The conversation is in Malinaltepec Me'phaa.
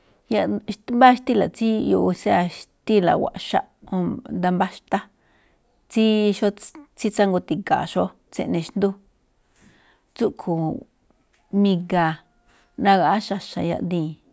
yaꞌ-mbáa xtíla̱ tsíí, o sea, xtíla̱ wa̱ꞌxaꞌ, o ndámbáxtá tsíí xóó tsíngutiga̱a̱ xóó, tsíꞌne xndú, tsúꞌkho̱o̱ mi̱ga̱a̱, nagaꞌá xa̱xa̱ yaꞌdii̱n